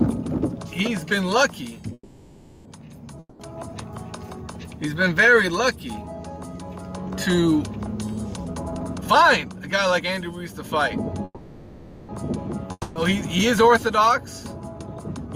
he's been lucky. He's been very lucky to find guy like Andy Ruiz to fight. know, he, he is orthodox.